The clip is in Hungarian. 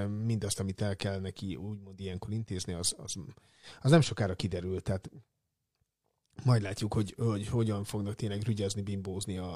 mindazt, amit el kell neki úgymond ilyenkor intézni, az, az, az nem sokára kiderült. Tehát majd látjuk, hogy, hogy hogyan fognak tényleg rügyezni, bimbózni